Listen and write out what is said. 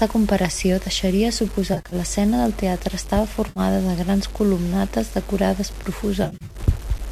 comparació deixaria suposar que l'escena del teatre estava formada de grans columnates decorades profusament.